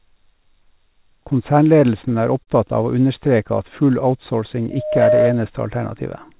Konsernledelsen er opptatt av å understreke at full outsourcing ikke er det eneste alternativet.